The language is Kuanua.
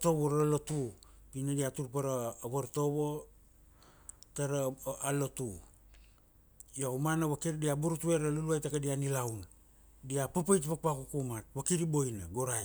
la lotu pina, dia tur para avartovo tara alotu, io aumana vakir dia burut tia la luluai ta ke dia nilaun, dia papait vavakuku mat ma kir i boina go rae,